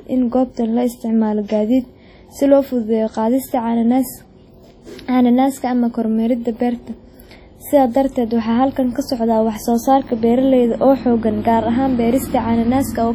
in goobta la isticmaalo gaadiid si loo fududeeyo goosashada cananaaska ama kor maridda beerta. Sidaas darteed, waxa halkan ka socdaa wax-soo-saar beeraleyda oo xogan gaar ahan beerta cananaaska — oo